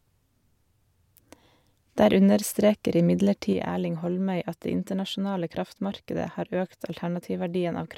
Der understreker imidlertid Erling Holmøy at det internasjonale kraftmarkedet har økt alternativverdien av